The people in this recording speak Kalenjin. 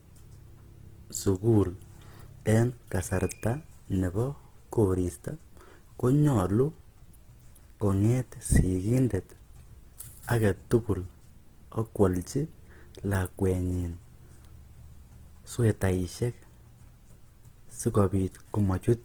sukul eng kasarta nebo koristo konyolu konget sikindet ake tukul pokwolchi lakwetnyi swetaishek